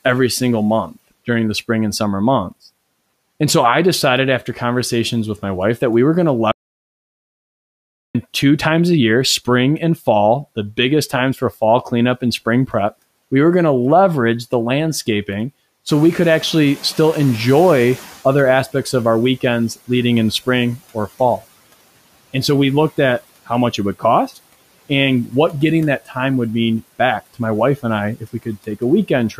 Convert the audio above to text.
every single month during the spring and summer months. And so I decided after conversations with my wife that we were going to leverage and two times a year, spring and fall, the biggest times for fall cleanup and spring prep, we were going to leverage the landscaping so we could actually still enjoy other aspects of our weekends leading in spring or fall. And so we looked at how much it would cost, and what getting that time would mean back to my wife and I if we could take a weekend